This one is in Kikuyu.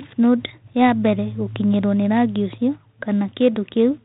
Lymph node ya mbere gũkinyĩrwo nĩ rangi ũcio kana kĩndũ kĩu